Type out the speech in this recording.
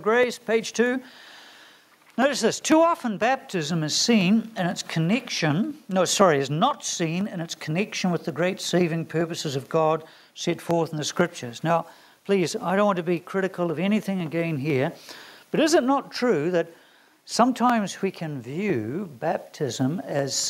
of grace, page two. Notice this. Too often baptism is seen in its connection, no, sorry, is not seen in its connection with the great saving purposes of God set forth in the scriptures. Now, please, I don't want to be critical of anything again here, but is it not true that sometimes we can view baptism as